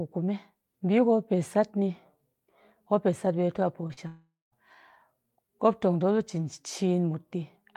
kukume ɓii kumop pe satni mop pe sat ɓetu a pooshak mop tong tɨ mop cin ciin mutɗi